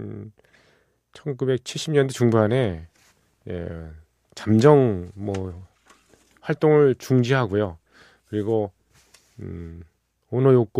음, 1970년대 중반에 예, 잠정 뭐 활동을 중지하고요. 그리고 음,